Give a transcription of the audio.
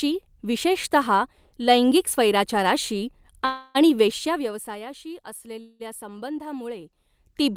विशेषतहा लैंगिक स्वैराचाराशी आणि वेश्याव्यवसायाशी असलेल्या संबंधामुळे, ती